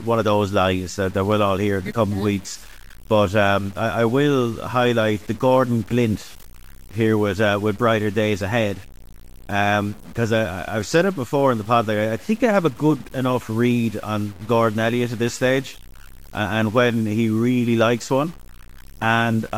one of those lines that, that we'll all hear in the coming mm weeks. But um, I, I, will highlight the Gordon Glint here with uh, with Brighterdaysahead, because um, I, have said it before in the pod. Like, I think I have a good enough read on Gordon Elliott at this stage and when he really likes one. And